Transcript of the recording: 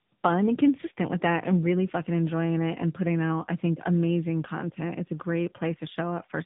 fun and consistent with that and really fucking enjoying it and putting out, I think, amazing content. It's a great place to show up for